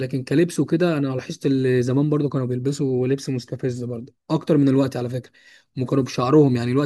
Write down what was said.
لكن كلبس وكده انا لاحظت اللي زمان برضو كانوا بيلبسوا لبس مستفز برضو اكتر من الوقت على فكره هم كانوا بشعرهم يعني الوقت